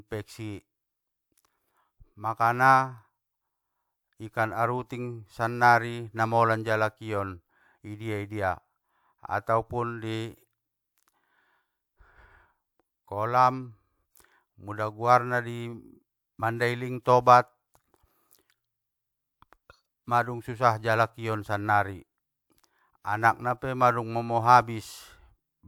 infeksi, makana ikan aruting sannari namaolan jalakion, idia idia, ataupun di kolam, muda guarna di mandailing tobat, mandung susah jalakion sannari, anakna pe mandung momo habis